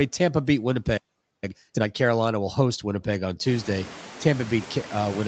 Tampa beat Winnipeg tonight. Carolina will host Winnipeg on Tuesday. Tampa beat uh,